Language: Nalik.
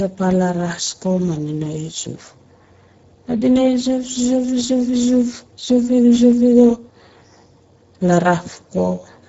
palaras ko madina izuf madina izuf izuf izuf izuf vraf ko